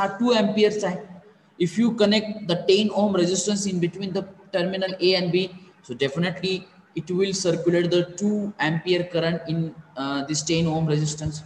ha 2 amperes hai if you connect the 10 ohm resistance in between the terminal A and B, so definitely it will circulate the 2 ampere current in uh, this 10 ohm resistance.